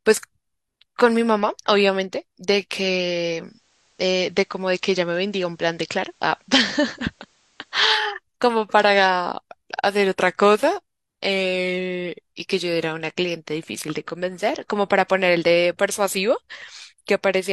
pues con mi mamá, obviamente, de que, eh, de como de que ella me vendía un plan de Claro. Ah. como para hacer otra cosa eh, y que yo era una cliente difícil de convencer, como para poner el de persuasivo, que aparecía